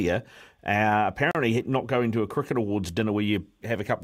India. Uh, apparently, not going to a cricket awards dinner where you have a couple